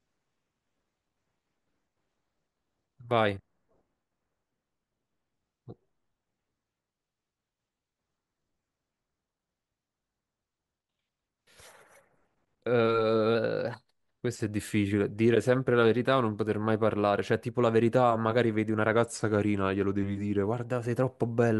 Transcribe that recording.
Vai. Eh, questo è difficile, dire sempre la verità o non poter mai parlare, cioè tipo la verità, magari vedi una ragazza carina, glielo devi dire, guarda sei troppo bella,